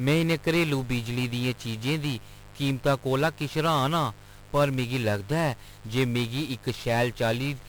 में इʼनें घरेलू बिजली दियें चीजें दी कीमता कोला किश र्‌हान आं, पर मिगी लगदा ऐ जे मिगी इक शैल चाल्ली